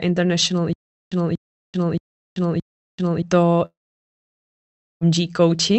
International to MG Coaching,